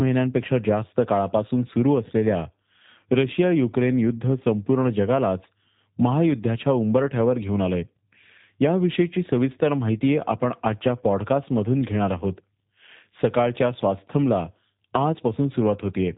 महिन्यांपेक्षा जास्त काळापासून सुरू असलेल्या रशिया युक्रेन युद्ध संपूर्ण जगालाच महायुद्धाच्या उंबरठ्यावर घेऊन आलंय याविषयीची सविस्तर माहिती आपण आजच्या पॉडकास्टमधून घेणार आहोत सकाळच्या स्वास्थमला आजपासून सुरुवात होतीये